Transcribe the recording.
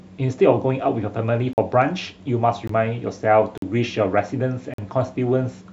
instead of going out with your family for brunch you must remind yourself to wish your residents and constituents